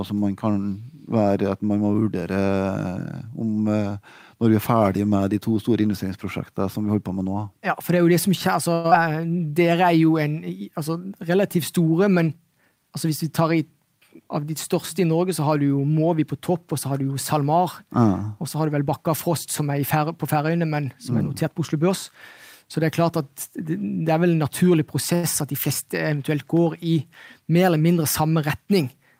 som man kan være at man må vurdere om når vi er ferdig med de to store investeringsprosjektene som vi holder på med nå. Ja, for det er jo det som skjer. Altså, dere er jo en, altså, relativt store, men altså Hvis vi tar i av de største i Norge, så har du jo Mowi på topp, og så har du jo SalMar. Mm. Og så har du vel Bakka Frost, som er fær, på Færøyene, men som er mm. notert på Oslo Børs. Så det er klart at det, er vel en naturlig prosess at de fleste eventuelt går i mer eller mindre samme retning